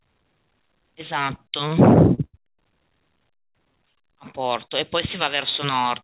Esatto, a Porto, e poi si va verso nord.